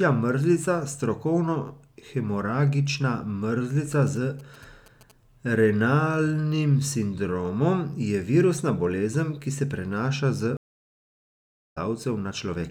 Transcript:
mrzlica, strokovno hemoragična mrzlica z renalnim sindromom, je virusna bolezen, ki se prenaša z glodavcev na človeka.